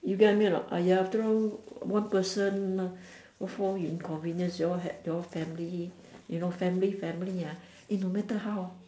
you get what I mean a not !aiya! after all one person what for you inconvenience y'all have y'all family you know family family ah eh no matter how ah